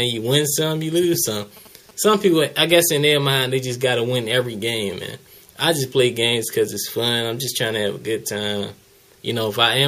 You win some, you lose some. Some people, I guess in their mind, they just got to win every game, man. I just play games because it's fun. I'm just trying to have a good time. You know, if I am